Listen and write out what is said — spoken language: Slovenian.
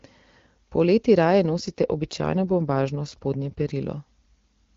Poleti raje nosite običajno bombažno spodnje perilo.